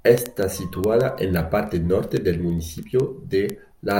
está situada en la parte Norte del municipio de